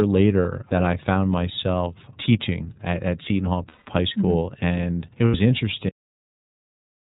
later that I found myself teaching at, at Seton Hall Prep High mm-hmm. School. Mm-hmm. And it was interesting.